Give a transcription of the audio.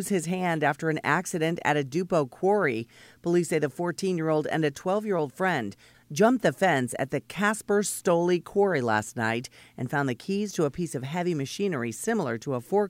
his hand after an accident at a Dupo quarry. Police say the 14 year old and a 12 year old friend jumped the fence at the Casper Stolle quarry last night and found the keys to a piece of heavy machinery similar to a